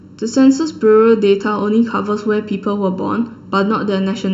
the Census Bureau data only covers where people were born but not their